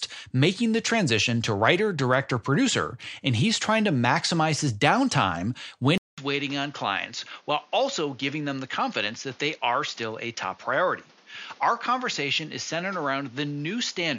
making the transition to writer, director, producer, and he's trying to maximize his downtime when he's waiting on clients while also giving them the confidence that they are still a top priority. Our conversation is centered around the new standard